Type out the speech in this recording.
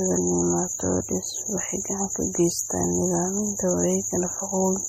sida nematodes waxay gacan ka geystaan nidaaminta wareegga nafaqooyinka